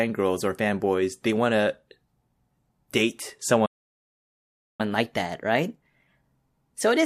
fangirls or fanboys they want to date someone like that, right? So it is